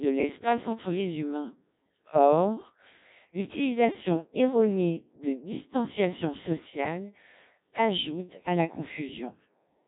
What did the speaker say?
de l'espace entre les humains. Or, l'utilisation erronée de distanciation sociale ajoute à la confusion.